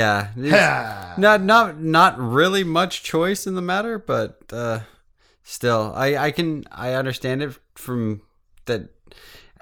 Yeah. not not not really much choice in the matter, but uh, still I I can I understand it from that